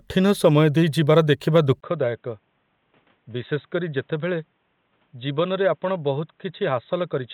କଠିନ ସମୟ ଦେଇ ଯିବାର ଦେଖିବା ଦୁଃଖଦାୟକ, ବିଶେଷ କରି ଯେତେବେଳେ ଜୀବନରେ ଆପଣ ବହୁତ କିଛି ହାସଲ